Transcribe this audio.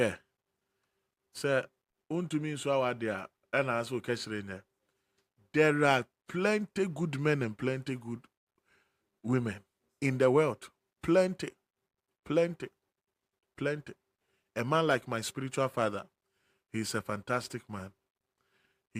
Hwɛ sɛ ntumi nso There are plenty good men and plenty good women in the world. Plenty, plenty, plenty. A man like my spiritual father, he's a fantastic man.